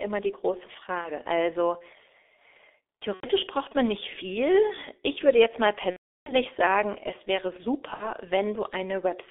immer die große Frage. Also theoretisch braucht man nicht viel. Ich würde jetzt mal persönlich sagen, es wäre super, wenn du eine